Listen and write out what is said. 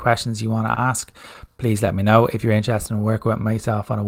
questions you want to ask, please let me know. If you're interested in working with myself on a